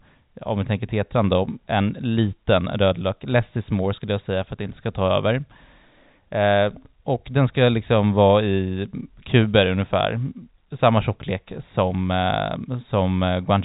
om vi tänker tetran då, en liten rödlök. Less is more skulle jag säga för att det inte ska ta över. Eh, och den ska liksom vara i kuber ungefär, samma tjocklek som, eh, som eh,